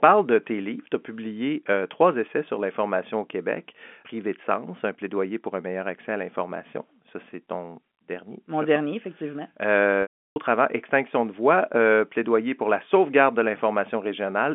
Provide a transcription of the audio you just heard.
parle de tes livres. Tu as publié trois essais sur l'information au Québec, Privé de sens, un plaidoyer pour un meilleur accès à l'information. Ça, c'est ton mon dernier, effectivement. Euh, l'autre avant, Extinction de voix, euh, plaidoyer pour la sauvegarde de l'information régionale